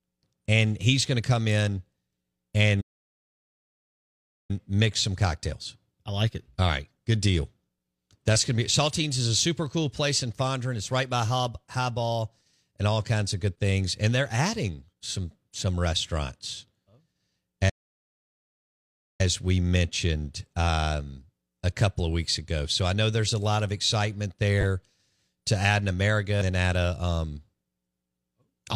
and he's going to come in and mix some cocktails. I like it. All right, good deal. That's going to be Saltines is a super cool place in Fondren. It's right by Hob, Highball and all kinds of good things. And they're adding some some restaurants, as we mentioned um, a couple of weeks ago. So I know there's a lot of excitement there to add an America and add a um,